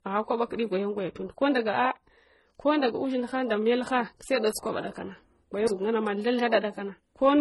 agha kwaɓa kudi gwayun gwaya tunda kondaga a’ai kondaga ushingha nda melha sedots kwaba dakana gwayuk nganama thad thada dakana konnuwe